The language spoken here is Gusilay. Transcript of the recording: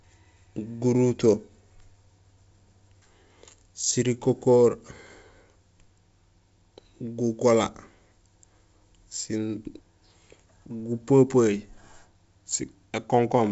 guruto sirikokoor gugola sin gupepeey sin ékonkombre.